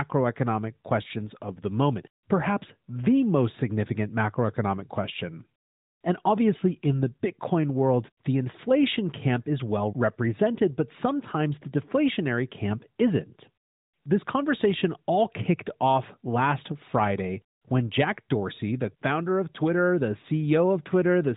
macroeconomic questions of the moment, perhaps the most significant macroeconomic question. And obviously, in the Bitcoin world, the inflation camp is well represented, but sometimes the deflationary camp isn't. This conversation all kicked off last Friday when Jack Dorsey, the founder of Twitter, the CEO of Twitter, the